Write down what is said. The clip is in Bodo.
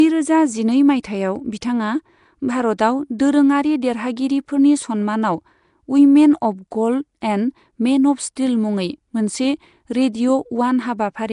नैरोजा जिनै माइथायाव, बिथाङा भारतआव दोरोङारि देरहागिरिफोरनि सन्मानाव women of gold and men of steel मुङै मोनसे रेडिअ' उवान हाबाफारिनि